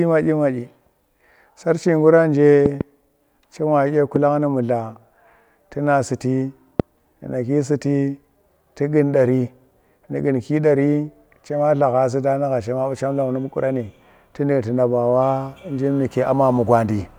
madyi madyi sarchi gura je nuke cem wa dye kulang ndu mula tuna suti nu naki suti tu gun dari nu gun daari cema lakha sutang nugha hcema chm lonk nubu quran lu duk tuda bawa njif nuge a ma mugwadi,